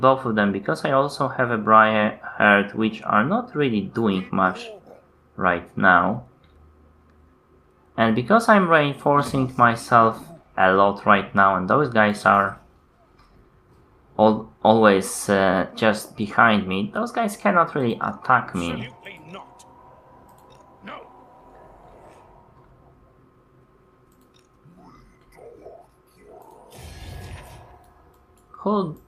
both of them because I also have a Briar Heart which are not really doing much right now and because I'm reinforcing myself a lot right now and those guys are always uh, just behind me, those guys cannot really attack me. Who